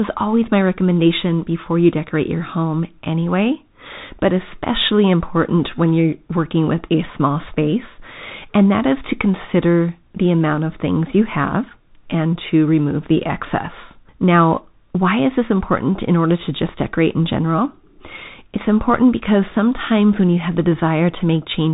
is always my recommendation before you decorate your home anyway, but especially important when you're working with a small space, and that is to consider the amount of things you have and to remove the excess. Now, why is this important in order to just decorate in general? It's important because sometimes when you have the desire to make change